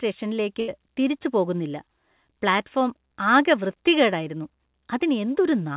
സ്റ്റേഷനിലേക്ക് തിരിച്ച് പോകുന്നില്ല. പ്ലാറ്റ്ഫോം ആകെ വൃത്തികേടായിരുന്നു , അതിനു എന്തൊരു